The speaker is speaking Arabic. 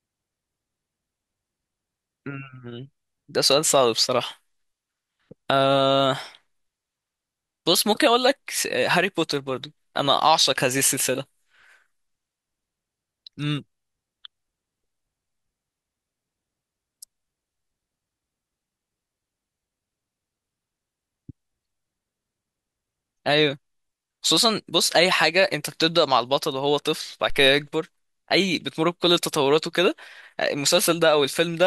مم. ده سؤال صعب بصراحه آه بص ممكن اقول لك س- هاري بوتر برضو انا اعشق هذه السلسله امم ايوه خصوصا بص اي حاجه انت بتبدا مع البطل وهو طفل بعد كده يكبر اي بتمر بكل التطورات وكده آه، المسلسل ده او الفيلم ده